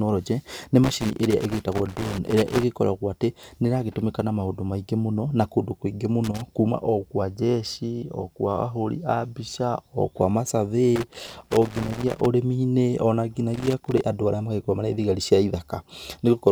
tekinoronjĩ, nĩ macini ĩrĩa ĩgĩtagwo drone ĩrĩa ĩgĩkoragwo atĩ nĩragĩtũmĩka na maũndũ maingĩ mũno na kũndũ kũingĩ mũno, kuma o kwa jeshi, o kwa ahũri a mbica, o kwa ma survey, o nginyagia ũrĩmi-inĩ, ona nginyagia kũrĩ andũ arĩa makoragwo marĩ thigari cia ithaka, nĩgũkorwo